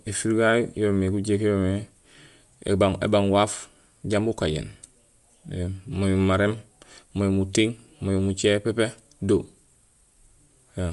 éfiirgo yayu yo yoomé gujékuyo yoomé é-ébang waaf janbi ukajéén éém mooy maréém mooy mutiiŋ mooy mucé pépé do éém